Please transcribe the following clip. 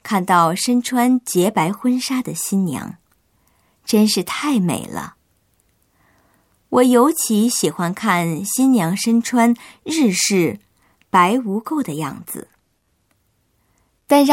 看到身穿洁白婚纱的新娘，真是太美了。我尤其喜欢看新娘身穿日式白无垢的样子。但